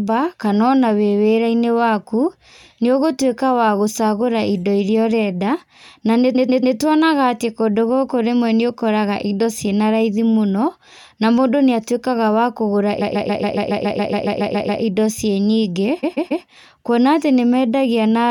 kana ona wĩ wĩrainĩ waku, nĩũgũtuĩka wagũcagũra indo iria ũrenda, na nĩtuonaga atĩ kũndũ gũkũ rĩmwe nĩũkoraga indo cina raithi mũno, na mũndũ nĩatuĩkaga wa kũgũra indo ciĩ nyingĩ, kuona atĩ nĩmendagia na